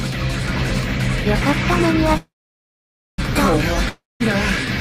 よかった間に合ったこれはいな